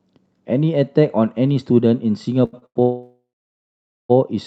any attack on any student in Singapore is